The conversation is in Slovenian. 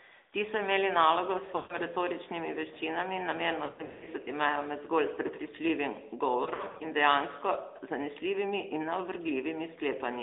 Ti so imeli nalogo s svojim retoričnimi veščinami namerno zabrisati mejo med zgolj prepričljivim govorom in dejansko zanesljivimi in neovrgljivimi sklepanji.